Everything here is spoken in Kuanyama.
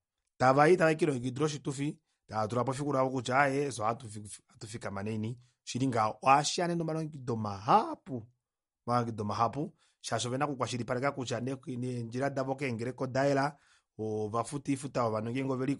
tavai tave kiilongekidila oshitufi taatulapo efiku lavo kutya aaye fyee ohatufi fi- fi fikama naini iya ohashiya nee nomalongekido mahaapu omalongekido mahapu shaashi ovena oku kwashilipaleka kutya neendjila davo keengeleka odayela ovafuta oifuta yovanhu ngenge oveliko